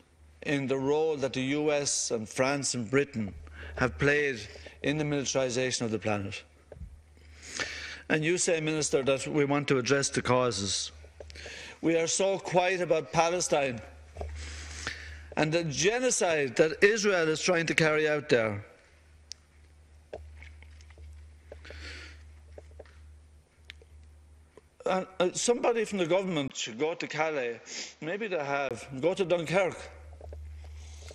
in the role that the US and France and Britain have played in the militarization of the planet. And you say, Minister, that we want to address the causes. We are so quiet about Palestine and the genocide that Israel is trying to carry out there. And, uh, somebody from the government should go to Calais, maybe they have, go to Dunkirk